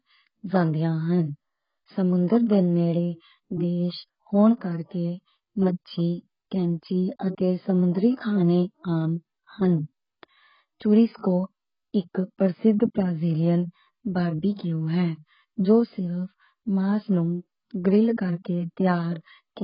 جان دیا ہن۔ سمندر دے نیڑے دیش ہون کرکے مچھّی، جھینگے اتے سمندری کھانے عام ہن۔ چُرّاسکو اک برازیلین باربیکیو ہے، جو گرِل کرکے تیار